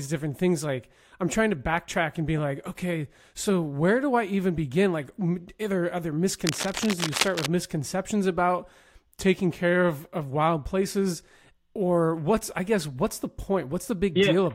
different things. Like I'm trying to backtrack and be like, okay, so where do I even begin? Like, are there other misconceptions? Do you start with misconceptions about taking care of of wild places, or what's I guess what's the point? What's the big yeah. deal